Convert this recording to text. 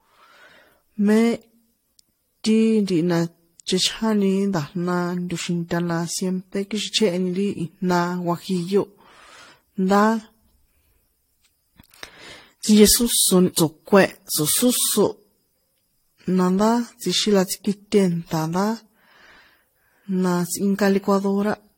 mé ti ntii na chechjáni nda̱jna ntoxinta la siempre kixin chjéheni ri ijna huajillo, ndá, sinchesósóni tso̱kuen tso̱sósó, nandá tsjixin la tsikite nṭa̱ ndá na tsꞌinka kicuadora